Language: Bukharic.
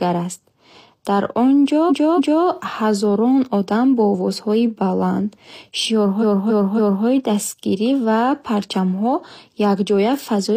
дигар аст, дар онҷо ҳазорон одам бо овозҳои баланд, шиорҳои дастгирӣ ва парчамҳо якҷоя фазои